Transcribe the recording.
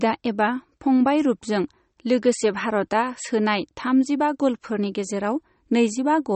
बिदा एबा फंबाय रुपजों लोगोसे भारातआ सोनाय थामजिबा गलफोरनि गेजेराव नैजिबा